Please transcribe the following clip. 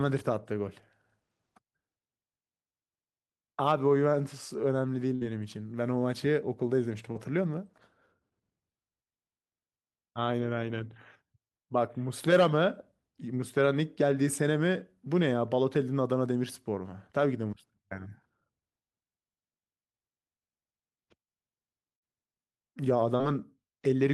Madrid'e attığı gol. Abi o Juventus önemli değil benim için. Ben o maçı okulda izlemiştim hatırlıyor musun? Aynen aynen. Bak Muslera mı? Muslera'nın ilk geldiği sene mi? Bu ne ya? Balotelli'nin Adana Demirspor mu? Tabii ki de Muslera. yani. Ya adamın elleri